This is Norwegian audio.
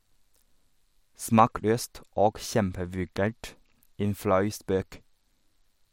Smakløst og kjempevulgært, en flau spøk.